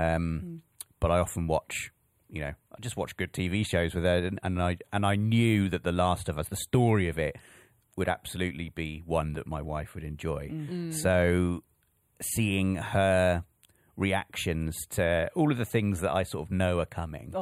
um, mm. but I often watch. You know, I just watch good TV shows with her, and, and I and I knew that The Last of Us, the story of it, would absolutely be one that my wife would enjoy. Mm. mm. mm. So seeing her reactions to all of the things that I sort of know are coming.